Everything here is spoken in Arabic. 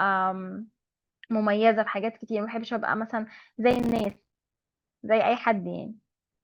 ابقى مميزه في حاجات كتير ما بحبش ابقى مثلا زي الناس زي اي حد يعني